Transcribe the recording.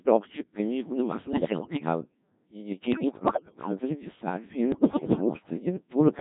stock چہ کٔمی ہنٛد مسلہٕ جلدی حل، یہ یقینی بناونہٕ خٲطرٕ ز صارفینن ہنٛزٕ ضروٗرتہٕ ین پورٕ